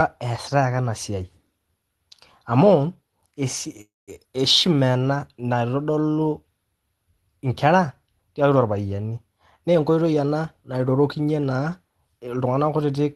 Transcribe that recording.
eesitai ake ena siai amu esi heshima ena naitodolu nkera tiatua irpayiani nee enkoitoi ena nairorokinye naa iltung'anak kutitik